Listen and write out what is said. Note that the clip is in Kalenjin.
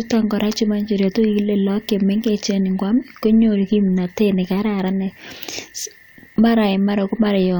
chuton chebo injirenik ingwam lagok chemengechen kokimekitun ak kimnatet neon mara en mara ko